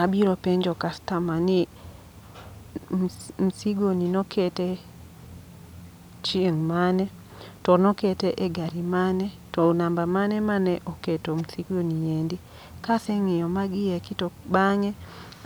abiro penjo kastama ni m msigo ni nokete chieng' mane. To nokete e gari mane, to namba mane mane oketo msigo ni endi? Kaseng'iyo magi eki to bang'e